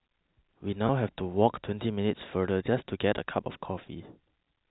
we now have to walk twenty minutes farther just to get a cup of coffee